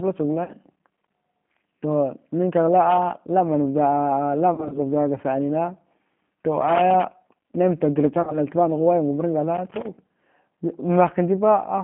gole to nghanghakagh la manga vjarga sa. anina to aya nai mta grachagh thvaghdghuwai anan gambro ngala, to maghka ndiba